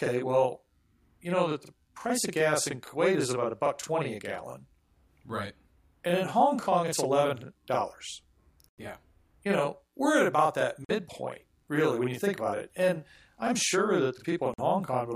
Okay, well, you know that the price of gas in Kuwait is about a buck twenty a gallon. Right. And in Hong Kong it's eleven dollars. Yeah. You know, we're at about that midpoint, really, when you think about it. And I'm sure that the people in Hong Kong would